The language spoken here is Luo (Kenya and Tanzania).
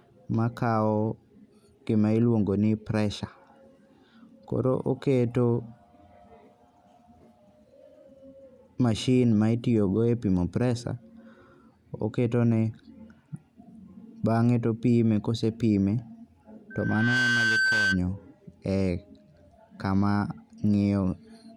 makawo gima iluongo ni pressure, koro oketo machine ma itiyogo pimo pressure oketone bange' to opime kosepime to mano emadhi konyo ee kama miyo